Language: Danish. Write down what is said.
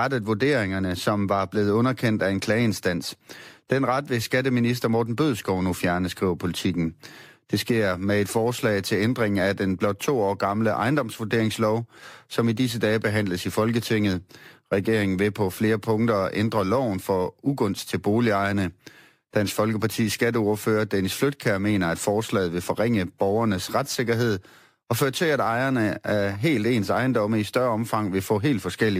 rettet vurderingerne, som var blevet underkendt af en klageinstans. Den ret vil skatteminister Morten Bødskov nu fjerne, skriver politikken. Det sker med et forslag til ændring af den blot to år gamle ejendomsvurderingslov, som i disse dage behandles i Folketinget. Regeringen vil på flere punkter ændre loven for ugunst til boligejerne. Dansk Folkeparti skatteordfører Dennis Flytkær mener, at forslaget vil forringe borgernes retssikkerhed og føre til, at ejerne af helt ens ejendomme i større omfang vil få helt forskellige